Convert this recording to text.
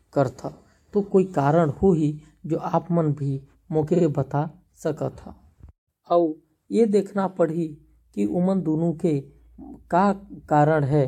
कर थे क्या बात है मोला भी बता दा। और का कारण है